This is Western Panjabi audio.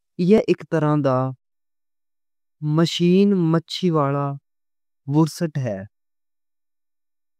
ایہ اک طرح دا مشینی مِیٹ والا وُرسٹ ہے۔